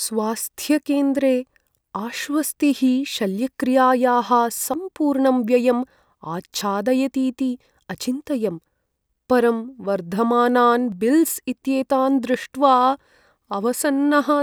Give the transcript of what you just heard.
स्वास्थ्यकेन्द्रे आश्वस्तिः शल्यक्रियायाः सम्पूर्णं व्ययम् आच्छादयतीति अचिन्तयम्। परं वर्धमानान् बिल्स् इत्येतान् दृष्ट्वा अवसन्नः